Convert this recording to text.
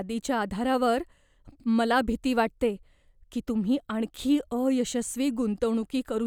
यादीच्या आधारावर, मला भीती वाटते की तुम्ही आणखी अयशस्वी गुंतवणुकी करू